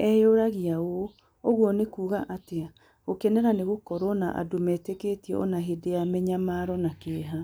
eyũragia ũũ: Ũguo nĩ kuuga atĩa "gũkenera gũkorũo na andũ metĩkĩtie o na hĩndĩ ya mĩnyamaro na kĩeha".